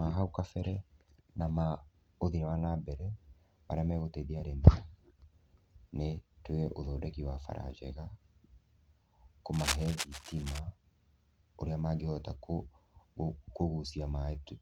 ma hau kabere na maũthii wa nambere marĩa magũteithia arĩmi nĩ tuge ũthondeki wa bara njega, kũmahe thitima, ũrĩa mangĩhota kũ kũgucia maĩ